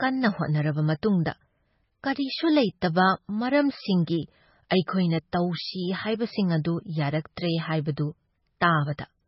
ꯀꯟꯅ ꯍꯣꯠꯅꯔꯕ ꯃꯇꯨꯡꯗ ꯀꯔꯤꯁꯨ ꯂꯩꯇꯕ ꯃꯔꯝꯁꯤꯡꯒꯤ ꯑꯩꯈꯣꯏꯅ ꯇꯧꯁꯤ ꯍꯥꯏꯕꯁꯤꯡ ꯑꯗꯨ ꯌꯥꯔꯛꯇ꯭ꯔꯦ ꯍꯥꯏꯕꯗꯨ ꯇꯥꯕꯗ